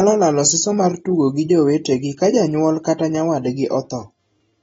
nyalo lalo siso mar tugo gi jowetegi ka janyuol kata nyawadgi othoo.